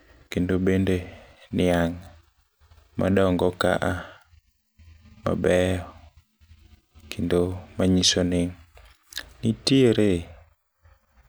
kendo bende niang' madongo kaa mabeyo kendo manyisoni nitiere